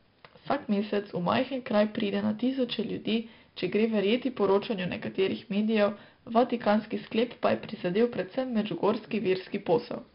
Vsak mesec v majhen kraj pride na tisoče ljudi, če gre verjeti poročanju nekaterih medijev, vatikanski sklep pa je prizadel predvsem medžugorski verski posel.